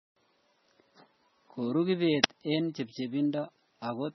koru kibet eng chepchepindo ako